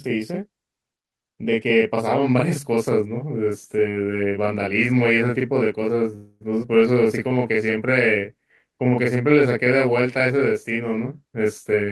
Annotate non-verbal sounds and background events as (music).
se dice? De que pasaban (laughs) varias cosas, ¿no? Este, de vandalismo y ese tipo de cosas. Entonces, por eso así como que siempre, como que siempre le saqué de vuelta ese destino, ¿no? Este.